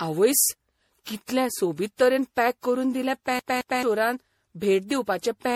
आवयस्स, कितलें सोबीत तरेन पॅक करून दिलें पॅन स्टोरान भेट दिवपाचें